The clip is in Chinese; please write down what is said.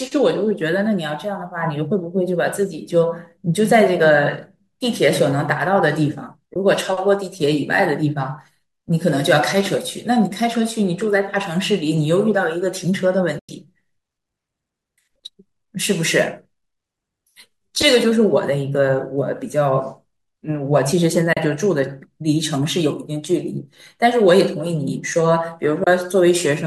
实我就会觉得，那你要这样的话，你会不会就把自己就你就在这个地铁所能达到的地方，如果超过地铁以外的地方，你可能就要开车去。那你开车去，你住在大城市里，你又遇到一个停车的问题，是不是？这个就是我的一个我比较，嗯，我其实现在就住的离城市有一定距离，但是我也同意你说，比如说作为学